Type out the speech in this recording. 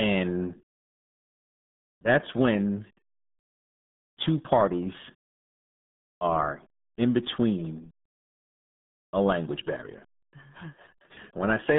And that's when two parties are in between a language barrier. when I say